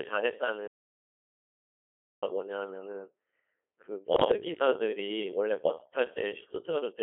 잘했다는 뭐냐면은 그 버스 기사들이 원래 버스 탈 때 슈투트가르트에서는